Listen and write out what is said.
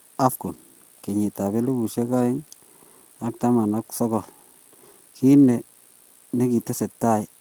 AFCON KENYITAB ELEBU OENG AK TAMAN AK SOKOL:kit ne tesetai